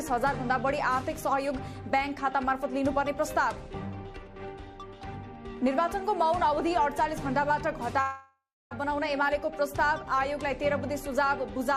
हजारभन्दा बढी आर्थिक सहयोग ब्याङ्क खाता मार्फत लिनुपर्ने प्रस्ताव निर्वाचनको मौन अवधि अडचालिस घण्टाबाट घटाएर बनाउन एमालेको प्रस्ताव आयोगलाई तेह्र बुद्धि सुझाव बुझाएको